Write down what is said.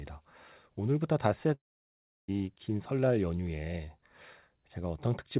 오늘부터 닷새 이 긴 설날 연휴에 제가 어떤 특집을